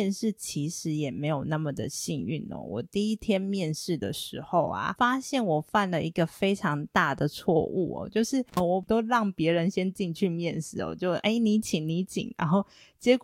试其实也没有那么的幸运哦，我第一天面试的时候啊，发现我犯了一个非常大的错误哦，就是我都让别人先进去面试哦，就哎你请你请，然后结果